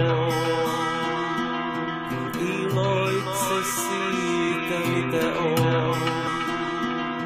on. Iloitse siitä, mitä on.